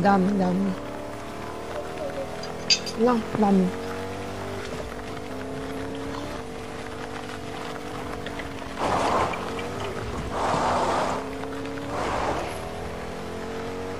dammi, dammi. No, dammi.